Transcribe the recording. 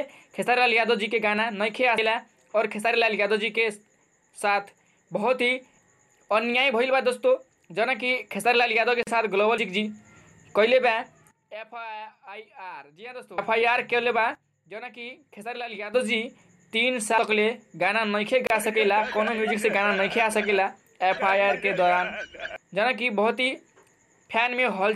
खेसारी यादव जी के गाना नहीं आ सकेला और खेसारी लाल यादव जी के साथ बहुत ही अन्याय भइल बा दोस्तों जना कि खेसारी लाल यादव के साथ ग्लोबल म्यूजिक जी कैले बा एफ आई आर जी हाँ दोस्तों एफ आई आर कैले बा जना कि खेसारी लाल यादव जी तीन साल तक ले गाना खे गा सकेला कोनो म्यूजिक से गाना नहीं आ सकेला एफ आई आर के दौरान जना कि बहुत ही फैन में